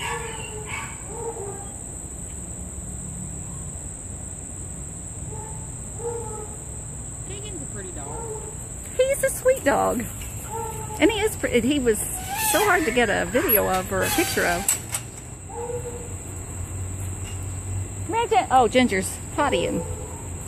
pretty dog. He's a sweet dog. And he is pretty. He was so hard to get a video of or a picture of. Come here, Gin Oh, Ginger's pottying.